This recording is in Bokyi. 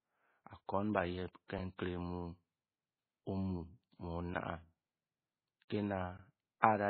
a'kwon ke' nkere omú-omú o náá ke'na a'